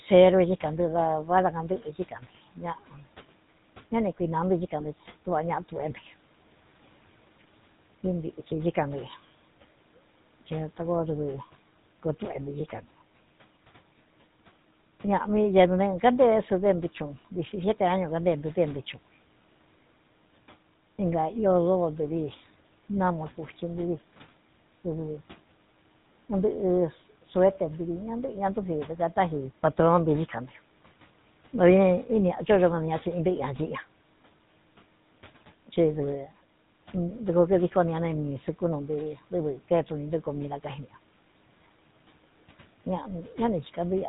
peseriué cí kā ntɨ da váda kaꞌantɨ́ꞌɨ chí kan ntɨ ññá ne kuināa ntɨ́ cíka ntɨ tuvaꞌa ñaꞌa tuꞌé ntɨ ntɨɨ ntithi íka ntɨ a ɨ takoo dɨvɨ kutuꞌe ntɨ íka nɨ ñaꞌa mii anɨ neꞌɨ kantéé sɨ dɨ́ ntɨ chuꞌun disi siete áñu kántée ntɨ tɨ́ éntɨɨ chuꞌun i nga ío dóo ntɨvi náma kuchi nɨ vi dɨvɨ ɨntɨꞌɨ suete ntɨvi ñaꞌ ntɨꞌɨ̄ ña ntúvi dɨɨkatáii patronó ntɨ cíka ntɨ tadi ne íni āchódo kni ña ciꞌin ntɨꞌɨ ña ciꞌi ñaɨ ddɨko kɨ díko ni ña ne miī sɨkú nu ntɨ́ dɨvɨ kée tuni ntɨko míida kámi a ñꞌñá ne chika ntɨ́ ia